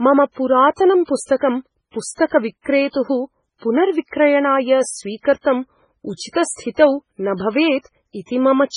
मम पुरातनं पुस्तकं पुस्तकविक्रेतुः पुनर्विक्रयणाय स्वीकर्तुम् उचितस्थितौ न भवेत् इति मम